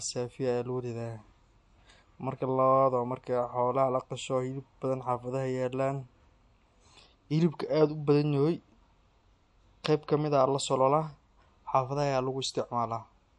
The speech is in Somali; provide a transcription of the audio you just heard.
safi aya luguridaah. Marka lawad wa marka xolaha laqasho hilib bathan xafadaha ay yalan, hilibka ad ubadhanyaho qeb kamid ah ayaa lasololah xafadaha aya luguisticmalah.